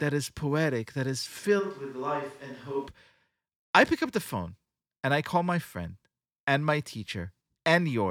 that is poetic, that is filled with life and hope, I pick up the phone and I call my friend and my teacher and